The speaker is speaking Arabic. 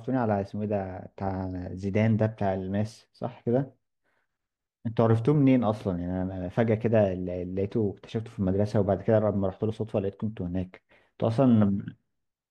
عرفتوني على اسمه ايه ده بتاع زيدان ده بتاع الماس صح كده انتوا عرفتوه منين اصلا يعني انا فجأة كده ل- لقيته اكتشفته في المدرسة وبعد كده لما رحت له صدفة لقيتكم انتوا هناك انتوا اصلا